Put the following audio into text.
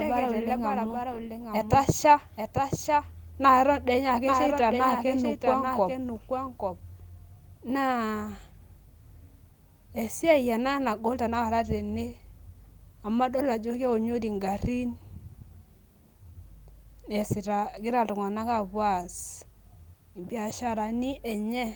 kidekeny ele baribara amu etasha neton aa keshaitana kenuku enkop na esiai ena nagol tene amu adol ajo keonyori ngarin egira ltunganak apuo aas mbiasharani enye